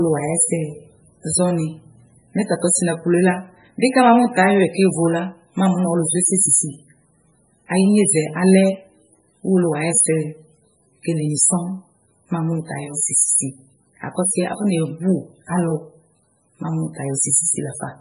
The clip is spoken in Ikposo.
ayɛsɛ zɔnɩ. Mɛ tatʋ ɔsɩnakʋlʋe la bi kɛbamʋ nʋ tayɔ kevo la mamʋ nʋ ɔlʋzɔ ɛsɛ sisi, ayinyezɛ alɛ ʋwolowʋ ayɛsɛ keleni sɔŋ mɛ amʋnʋ tayɔ ɔsi sisi mɛ akɔnebʋ alʋ mɛ akɔnebʋ alʋ mɛ